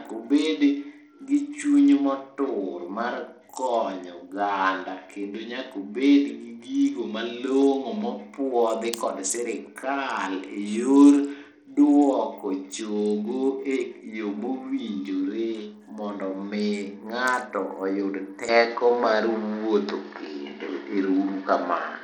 obed gi chuny motur mar konyo oganda. Kendo nyaka obed gi gigo malong'o mopuodhi kod sirikal e yor duoko chogo e yo mowinjore mondo omi ng'ato oyud teko mar wuotho kendo. Ero uru kamano.